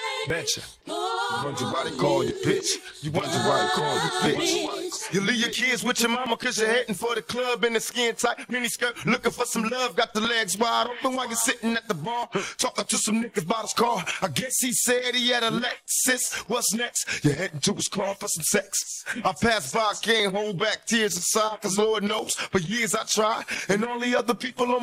Betcha. You wonder why they call you bitch. You wonder why they call you bitch. You leave your kids with your mama cause you're heading for the club in a skin tight mini skirt. Looking for some love, got the legs wide open while you're sitting at the bar. Talking to some niggas about his car. I guess he said he had a Lexus. What's next? You're heading to his car for some sex. I passed by, can't hold back tears inside cause Lord knows for years I tried. And all the other people on